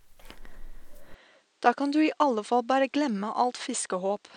Da kan du i alle fall bare glemme alt fiskehåp.